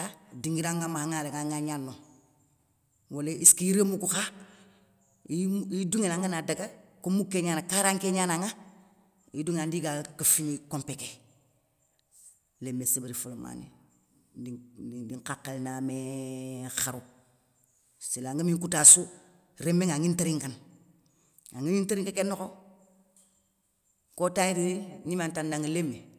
dinguira nŋa makha angana daga anga gnaneno, wala isskiy romou kou kha, iy mou iy dounŋéné angana daga kom mouké gnananŋa, karanké gnananŋa iy dounŋéné andi ga kefini kompé ké, lémé sébéri folamané, ndi nhakhilé na méeeee karo. Séla ngami nkouta sou, rémé ŋa angui ntérinkana angani ntérinka kén nokho, kotay rini gnima ntadanŋa lémé,